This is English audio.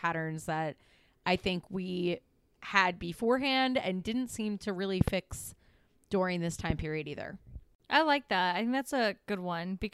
patterns that I think we had beforehand and didn't seem to really fix during this time period either. I like that. I think that's a good one